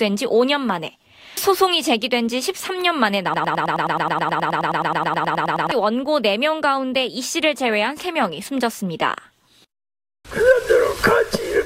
지 5년 만에 소송이 제기된 지 13년 만에 나온 원고 4명 가운데 이 씨를 제외한 3명이 숨졌습니다. 그런대로 같이 이렇게